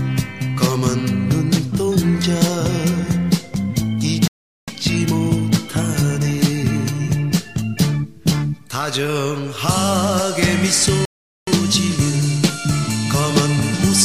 검은 눈동자 잊지 못하네 다정한 소지는 검은